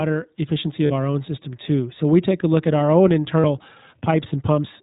water efficiency our own system too. So we take a look at our own internal pipes and pumps